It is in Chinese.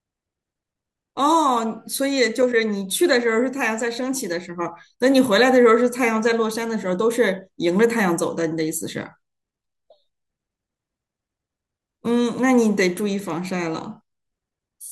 哦，所以就是你去的时候是太阳在升起的时候，等你回来的时候是太阳在落山的时候，都是迎着太阳走的。你的意思是？嗯，那你得注意防晒了。